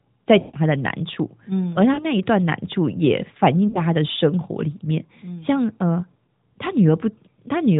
在她的难处，嗯，而她那一段难处也反映她的生活里面，像呃，她女儿不，她女